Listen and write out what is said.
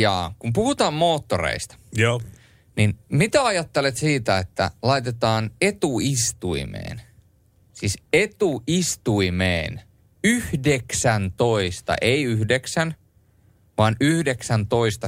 kun puhutaan moottoreista. Joo. Niin mitä ajattelet siitä, että laitetaan etuistuimeen, siis etuistuimeen 19, ei 9, vaan 19